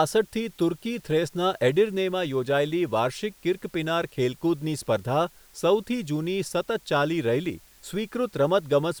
બાંસઠથી તુર્કી થ્રેસના એડિર્નેમાં યોજાયેલી વાર્ષિક કિર્કપીનાર ખેલકૂદની સ્પર્ધા સૌથી જૂની સતત ચાલી રહેલી, સ્વીકૃત રમતગમત